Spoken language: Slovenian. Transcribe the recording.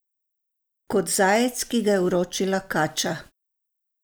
Kot zajec, ki ga je uročila kača.